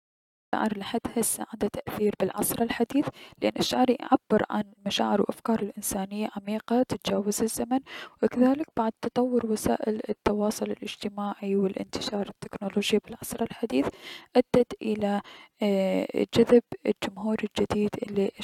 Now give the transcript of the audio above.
الشعر لحد هسه عنده تأثير بلعصر الحديث لأن الشعر يعبر عن مشاعر و افكار الأنسانية عميقة تتجاوز الزمن و كذلك بعد تطور وسائل التواصل الأجتماعي و الأنتشار التكنولوجية بالعصر الحديث ادت الى ايي- جذب الجمهولر الجديد الى